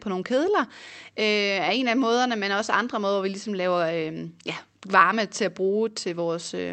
på nogle kedler, øh, er en af måderne, men også andre måder, hvor vi ligesom laver øh, ja, varme til at bruge til vores, øh,